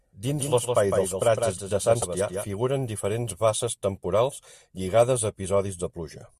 Dins l'espai dels prats de Sant Sebastià, figuren diferents basses temporals lligades a episodis de pluja.